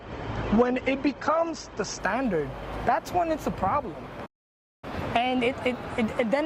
when it becomes the standard, that's when it's a problem. And it, it, it, it then